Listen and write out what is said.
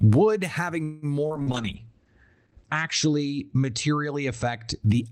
Would having more money actually materially affect the